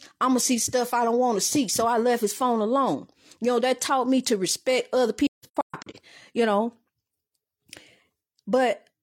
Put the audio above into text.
I'm going to see stuff I don't want to see. So I left his phone alone. You know, that taught me to respect other people's property, you know but